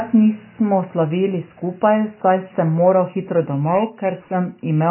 nismo slavili skupaj, saj sem moral hitro domov, ker sem imel